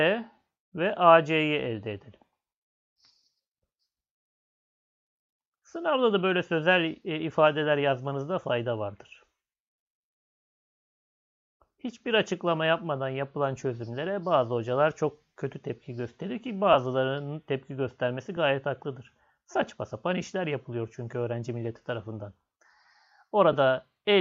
ve AC'yi elde edelim. Sınavda da böyle sözel e, ifadeler yazmanızda fayda vardır. Hiçbir açıklama yapmadan yapılan çözümlere bazı hocalar çok kötü tepki gösterir ki bazılarının tepki göstermesi gayet haklıdır. Saçma sapan işler yapılıyor çünkü öğrenci milleti tarafından. Orada